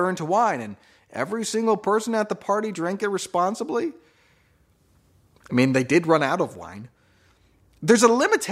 into wine, and every single person at the party drank it responsibly. I mean, they did run out of wine. There's a limitation